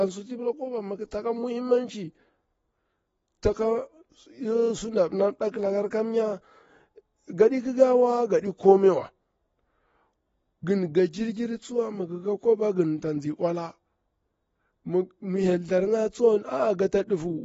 an suti pila ma kwaban ma tsaka mulimmaci karnnya yedi kikawa gadi komai wa ganggi tsiwa mi ngi ka kwaba gaita tsi olainni hyel tharnga tsuwa